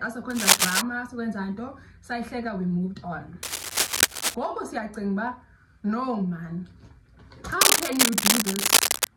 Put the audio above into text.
asokwenza drama so I sayihleka we moved on see siyacinga uba no man how can you do this